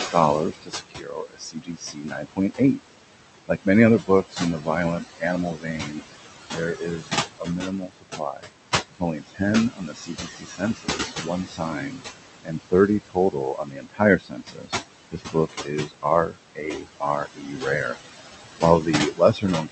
to secure a CGC 9.8. Like many other books in the violent animal vein, there is a minimal supply, with only 10 on the CGC census, one signed, and 30 total on the entire census. This book is R A R E rare. While the lesser known